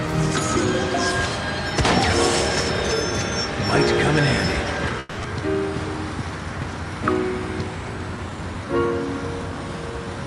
Amen.